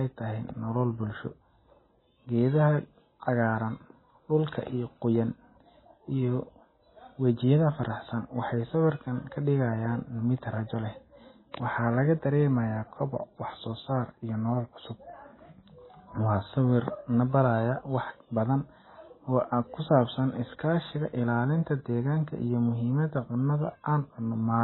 ay tahay nolol bulsho. Geedaha cagaaran, dhulka qoyan, iyo wejiyada faraxsan waxay sawirka ka dhigayaan mid rajo leh. Waxaa laga dareemayaa koboc, wax soo saar iyo nolol cusub. Waa sawir na baraya wax badan oo ku saabsan iskaashi, ilaalinta deegaanka, iyo muhiimadda cunnada aan cuno maalin